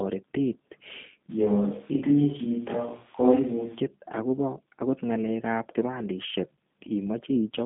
toretet yon itinye chito kaimutyet agobo agot kipandisiek imoche ichop